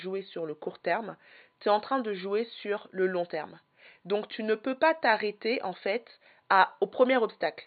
jouer sur le court terme, tu es en train de jouer sur le long terme. Donc tu ne peux pas t'arrêter, en fait, à, au premier obstacle